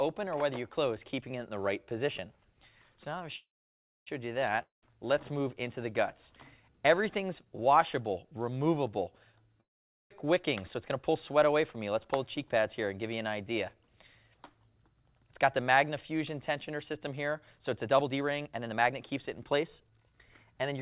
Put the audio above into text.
open or whether you're closed, keeping it in the right position. So now I've showed you that, let's move into the guts. Everything's washable, removable, wicking, so it's going to pull sweat away from you. Let's pull cheek pads here and give you an idea. Got the Magnefusion tensioner system here. So it's a double D ring and then the magnet keeps it in place. And then you're